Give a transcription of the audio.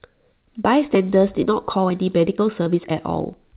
bystanders did not call any medical service at all